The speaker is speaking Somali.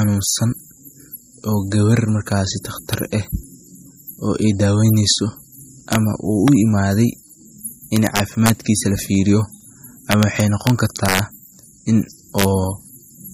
xanunsan,o gawar markas daqtar ehh,o ey daweyneysoo, ama u uimade, in cafimadkis lafiriyo, ama waxay noqonikarta in